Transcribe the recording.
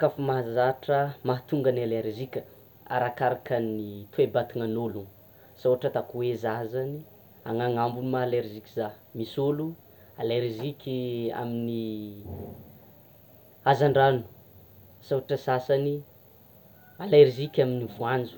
sakafo mahazatra mahatonga ny alerzika, arakaraka ny toe-batana an'olono; ohatra ataoko hoe za zany ananambo ny maha alerzika ahy, misy olo alerzika amin'ny hazandrano, asa ohatra sasany: alerzika amin'ny voanjo.